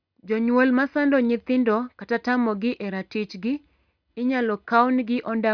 Jonyuol ma sando nyithindokata tamogi e ratichgi inyal kawnegi ondamo